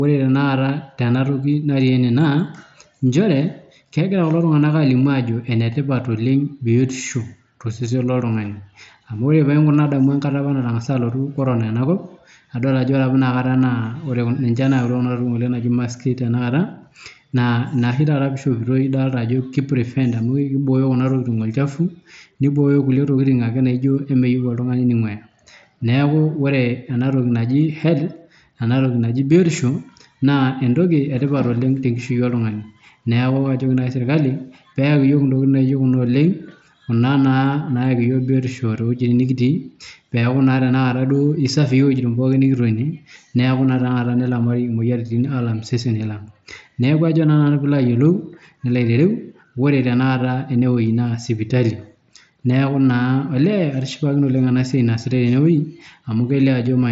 ore tenakata tenatoki natii ene naa nchere kegira kulo tung'anak alimu ajo enetipat oleng' biotisho tosesen loltung'ani. Amu paing'orr nadamu enkata apa natang'asa alotu korona enakop, nadol ajo ore apa inakata naa ore [kun] ninche naautua tokitin ng'ole naji maski tenakata, naa inaoshi tata peishopitoi idolta ajo keiprivent amu eibooyo kuna tokitin olchafu nibooyo kulie tokitin ake naaijo emeyou oltung'ani neing'uaaya. Neaku ore enatoki naji health enatoki naji biotisho naa entoki etipat oleng' tenkishui oltung'ani. Neaku ajoki nai  sirkali peaki yiook intokitin naijo kuna oleng' kuna naa naaki yiok biotisho toowuejitin nikitii peaku naa tenakata duo eisafii iwuejitin pooki nikitonie neaku naa tenakata nelamari imoyaritin aalam iseseni lang'. Neaku ajo naa nanu piiloayolou nilo aitereu ore tenakata enewuei naa sipitali neaku naa olee atishipakine oleng' enasiai naasitai tenewuei amu kelio ajo